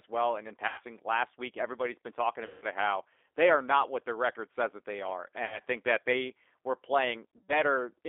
well. And in passing last week, everybody's been talking it how they are not what their record says that they are. And think that they were playing better